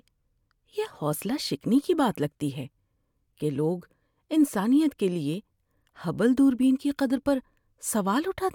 یہ حوصلہ شکنی کی بات لگتی ہے کہ لوگ انسانیت کے لیے ہبل دوربین کی قدر پر سوال اٹھاتے